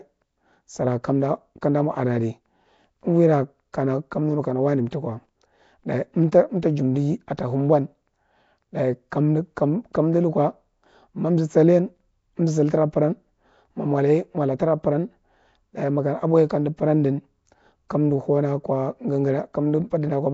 sira kanda mom re adi umvoyera kana wane tiko daye undue ta gundiye ta henbon deye kadi kand luko mazi salyan umzi sal tita, pran ma molaye mota tira pran daye a boheya komadi prandin kachi hana ko